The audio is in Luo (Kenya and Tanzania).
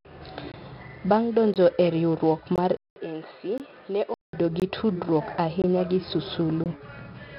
Bang ' donjo e riwruok mar ANC, ne obedo gi tudruok ahinya gi Sisulu,